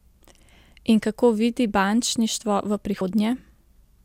In kako vidi bančništvo v prihodnje?